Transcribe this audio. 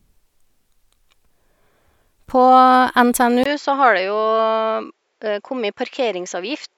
På NTNU så har det jo kommet parkeringsavgift.